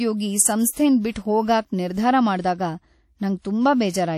ಸಂಸ್ಥೆನ್ ಬಿಟ್ ಹೋಗಾಕ್ ನಿರ್ಧಾರ ಮಾಡ್ದಾಗ ನಂಗ್ ತುಂಬಾ ಬೇಜಾರಾಯ್ತು.